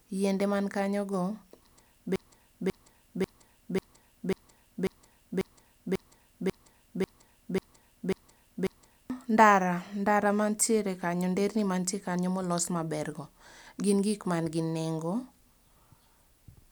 Yiende man kanyogo bende ndara, ndara mantiere kanyo nderni mantie kanyo molos mabergo, gin gik man gi nengo.